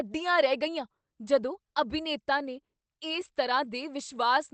ਅੱਡੀਆਂ ਰਹਿ ਗਈਆਂ ਜਦੋਂ ਅਭਿਨੇਤਾ ਨੇ ਇਸ ਤਰ੍ਹਾਂ ਦੇ ਵਿਸ਼ਵਾਸ